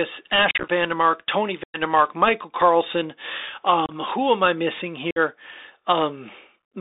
Asher Vandermark, Tony Vandermark, Michael Carlson. Um, who am I missing here? Um,